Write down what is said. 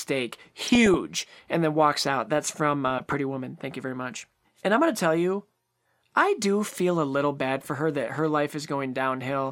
mistake, huge." And then walks out. That's from uh, Pretty Woman. Thank you very much. And I'm gonna tell you I do feel a little bad for her that her life is going downhill